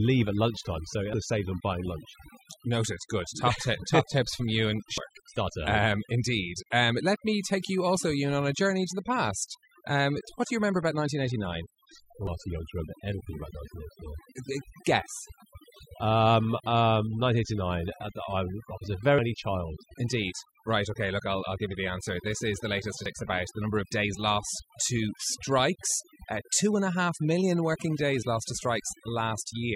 leave at lunchtime, so it also saves on buying lunch. Noted. Good. Top t- top tips from Yuan. Shift work. Start early. Um, indeed. Um, let me take you also, Yuan, on a journey to the past. Um, what do you remember about 1989? Oh, far too young to remember anything about 1989. Guess. Um, um, 1989. Uh, I, I, was a very tiny child. Indeed. Right. Okay. Look, I'll, I'll, give you the answer. This is the latest statistics about the number of days lost to strikes. Uh, two and a half million working days lost to strikes last year.